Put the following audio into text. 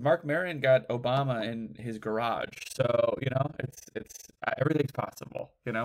Marc Maron got Obama in his garage, so you know, it's it's uh, everything's possible, you know.